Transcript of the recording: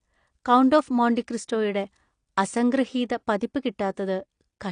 "count of Monte Cristo" യുടെ അസംഗൃഹീത പതിപ്പ് കിട്ടാത്തത്